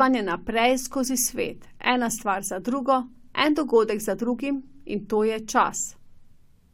gibanje naprej skozi svet, ena stvar za drugo, en dogodek za drugim, in to je čas.